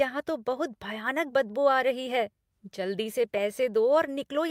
यहाँ तो बहुत भयानक बदबू आ रही है। जल्दी से पैसे दो और निकलो